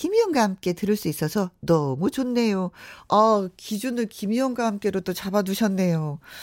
김희영과 함께 들을 수 있어서 너무 좋네요. 아, 기준을 김희영과 함께로 또 잡아두셨네요.